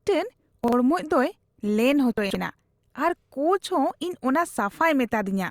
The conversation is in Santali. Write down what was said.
ᱢᱤᱫᱴᱟᱝ ᱚᱲᱢᱚᱡ ᱫᱚᱭ ᱞᱮᱱ ᱚᱪᱚᱭᱮᱱᱟ ᱟᱨ ᱠᱳᱪ ᱫᱚ ᱤᱧ ᱚᱱᱟ ᱥᱟᱯᱷᱟᱭ ᱢᱮᱛᱟᱫᱤᱧᱟ